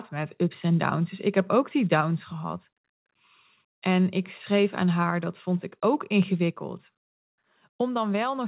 met ups en downs. Dus ik heb ook die downs gehad. En ik schreef aan haar, dat vond ik ook ingewikkeld. Om dan wel nog